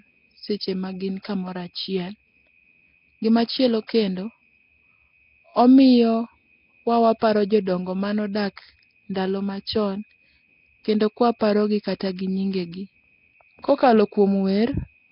seche ma gin kamoro achiel. Gimachielo kendo, omiyowa waparo jodongo manodak ndalo machon kendo kwaparogi kata gi nyingegi. Kokalo kuom wer,